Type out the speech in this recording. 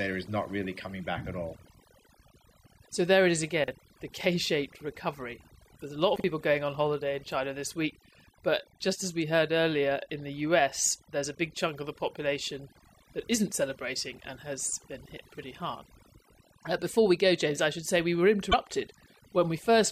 data is not really coming back at all. So there it is again, the K-shaped recovery. There's a lot of people going on holiday in China this week, but just as we heard earlier in the US, there's a big chunk of the population that isn't celebrating and has been hit pretty hard. Uh, before we go, James, I should say we were interrupted when we first